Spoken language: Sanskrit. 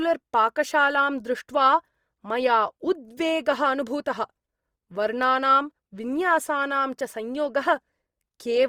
माड्युलर्पाकशालां दृष्ट्वा मया उद्वेगः अनुभूतः। वर्णानां विन्यासानां च संयोगः